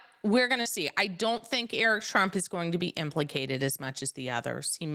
we're going to see. I don't think Eric Trump is going to be implicated as much as the others. He